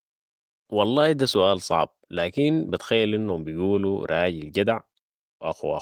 والله ده سوال صعب لكن بتخيل انهم بيقولوا راجل جدع و اخو